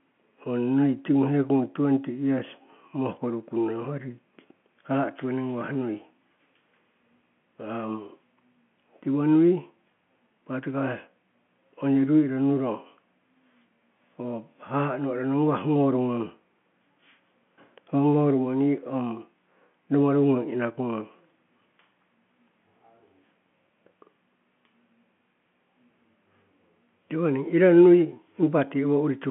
tigu hekogu twenty yias mohkoru kunnong, hoyo haha'a tiwoning ngawah nui, tiwoning patakah ong ru iro nurong, ho haha'a no'ora nno ngawah ngoru ngong, ho ngoru ngong ni ong rumaru ngong inaku ngong. tiwoning, iro nui impa ti owo uri